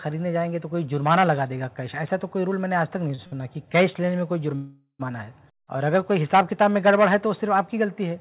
ख़रीदने जाएंगे तो कोई जुर्माना लगा देगा कैश ऐसा तो कोई रूल मैंने आज तक नहीं सुना कि कैश लेने में कोई जुर्माना है और अगर कोई हिसाब किताब में गड़बड़ है तो सिर्फ आपकी गलती है